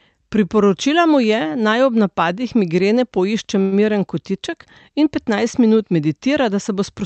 Priporočila mu je, naj ob napadih migrene poišče miren kotiček in petnajst minut meditira, da se bo